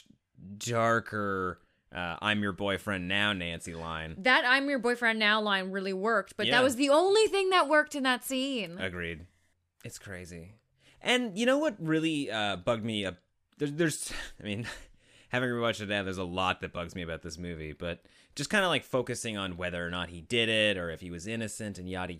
darker. Uh, I'm your boyfriend now, Nancy line. That I'm your boyfriend now line really worked, but yeah. that was the only thing that worked in that scene. Agreed. It's crazy. And you know what really uh, bugged me? Up? There's, there's, I mean, having rewatched it now, there's a lot that bugs me about this movie, but just kind of like focusing on whether or not he did it or if he was innocent and yada